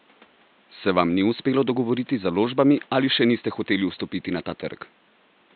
Se vam ni uspelo dogovoriti z založbami ali še niste hoteli vstopiti na ta trg?